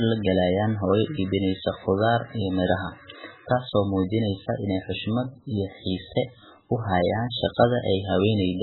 la galayaan hooyo iibinaysa khudaar iyo miraha, taasoo muujinaysa inay xushmad iyo xiise u hayaan shaqada ay haweeneydan